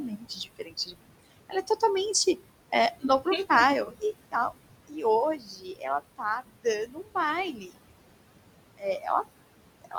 diferente de mim. Ela é totalmente é, low profile e tal. E hoje ela tá dando um baile. É, ela, ela